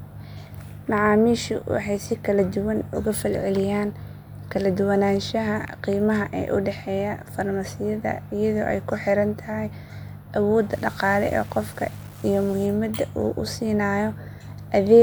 Macamiishu waxay si kala duwan uga falceliyaan kala duwanaanshaha qiimaha ee u dhexeeya farmasiyada iyadoo ay ku xiran tahay awoodda dhaqaale ee qofka iyo muhiimadda uu siinayo adeegga